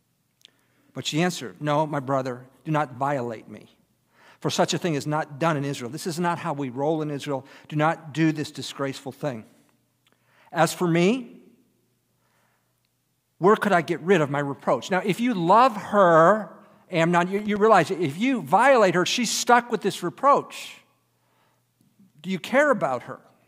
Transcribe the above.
But she answered, No, my brother, do not violate me for such a thing is not done in Israel. This is not how we roll in Israel. Do not do this disgraceful thing. As for me, where could I get rid of my reproach? Now, if you love her, Amnon, you, you realize if you violate her, she's stuck with this reproach. Do you care about her?